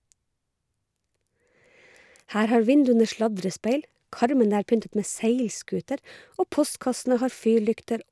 Her har vinduene sladrespeil, karmene er pyntet med seilskuter, og postkassene har fyrlykter